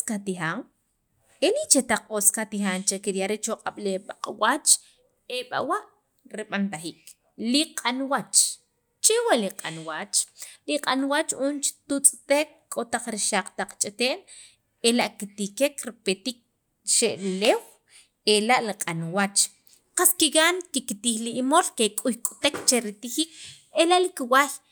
katijan e li chitaq che otz katijan che kirya' richoq'ab' re b'aq'awach ab'awa' rib'antajiik li q'anwach, chewa' li q'anwach, li q'anwach un jun tutz'tek k'o taq rixaq taq ch'ite'n ela' kitikek ripetiik chixe' li uleew ela' li q'an wach qas kigan kiktiij li imol qas kik'uk'utek che ritijiik ela' kiway